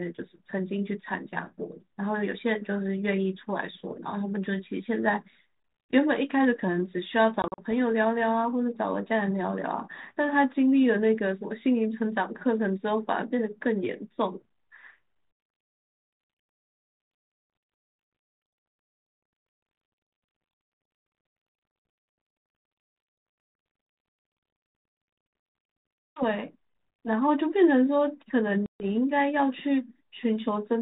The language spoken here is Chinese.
就是曾经去参加过的然后有些人就是愿意出来说，然后他们就其实现在原本一开始可能只需要找个朋友聊聊啊，或者找个家人聊聊啊，但是他经历了那个什么心灵成长课程之后，反而变得更严重，对，然后就变成说，可能你应该要去寻求真